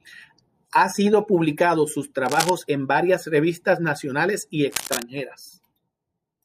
Ha sido publicado sus trabajos en varias revistas nacionales y extranjeras.